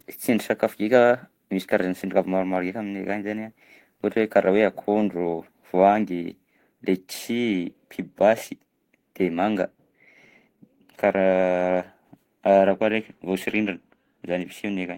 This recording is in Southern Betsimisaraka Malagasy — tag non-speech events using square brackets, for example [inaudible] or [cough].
tsindrin-sakafo ndraika, misy karazana sindrin-sakafo maromaro eka aminay akagny zany a, ohatra hoe karaha hoe akondro, voangy, letchi, pibasy, de manga, karaha [hesitation] raha koa araika voasirindrina, zany aby si aminay akagny.